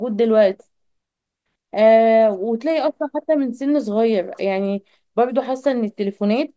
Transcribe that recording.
دلوقتي آه وتلاقي اصلا حتى من سن صغير يعني برضو حاسه ان التليفونات